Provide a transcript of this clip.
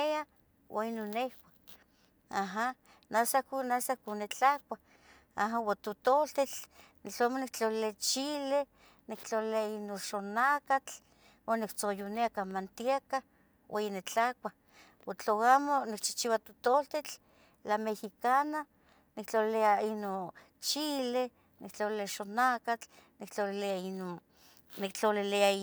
ino nicuah, neh san ihcon nitlacuah o totultitl tlamo nnictlolilia chile, nictlolilia Inon xonocatl o nictzoyunia ica mantieca uan ya nitlacuah. o Tla amo nicchichiua totoltitl la mexicana, nictlolilia ino chile, nictlolilia xonacatl, nictlolilia